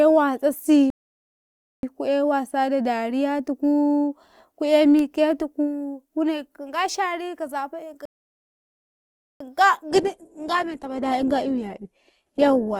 watsasi kue kawa ka zirattuku kue miketuku kunai nga shari ka nzafa'e kan nga gid nga mentabai da yan nga euya2i yawwa shine dita tingenta